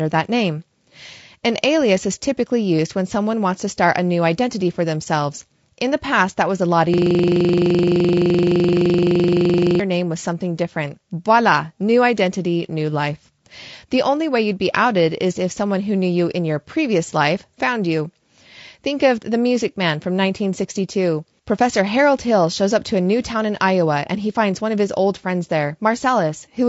that name. An alias is typically used when someone wants to start a new identity for themselves. In the past, that was a lot your name was something different. Voila, new identity, new life. The only way you'd be outed is if someone who knew you in your previous life found you. Think of The Music Man from 1962. Professor Harold Hill shows up to a new town in Iowa and he finds one of his old friends there, Marcellus, who